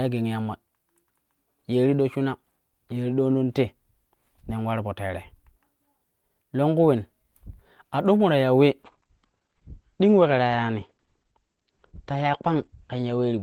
ti dono te nen ular po tere longku ulem, ado mo ta ya ule, ding ule ke ta yani ta ya kpang ken ya ulee ti